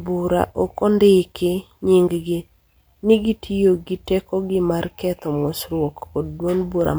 bura ma ok ondiki nyinggi ni gitiyo gi tekogi mar ketho �mosruoko� kod duond bura